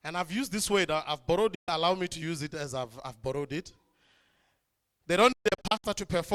And I've used this word, uh, I've borrowed allow me to use it as I've, I've borrowed it. They don't need a pastor to